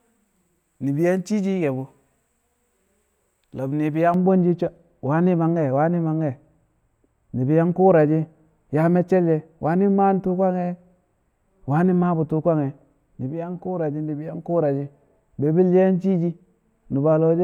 ni̱bi̱ yang cii shi̱ ke̱ bu lo̱b ni̱bi̱ yang bu̱n shi̱ so̱ wani̱ mangke̱ wani̱ mangke̱ ni̱bi̱ yang ku̱u̱ra shi̱ yaa me̱cce̱l she̱ wani̱ mmaa tu̱u̱ kwange̱ wani̱ mmaa bu̱ tu̱u̱ kwange̱ ni̱bi̱ yang ku̱u̱ra shi̱ ni̱bi̱ yang ku̱u̱ra shi̱ be̱e̱bi̱l she̱ yang cii shi̱ nu̱ba lo̱o̱ she̱